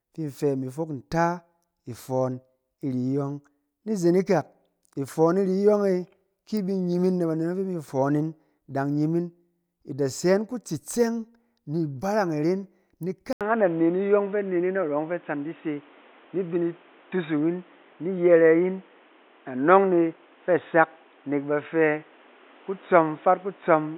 kin in fɛ imi fok nta ifɔn iri yɔng. Ni zen ikak ifɔn iri yɔng e, ki bi nyim yit na banet fi i mi fɔn yit dan nyim yin, i da sɛ yin kutsitsɛng ni barang iren, nɛk kaangnan da ne ni iyɔng narɔ yɔng fɛ a tsan di se, ni bi ni tusung yin, ni yɛrɛ yin, anɔng e fɛ sak nɛk bafɛ kutsɔm fet kutsɔm,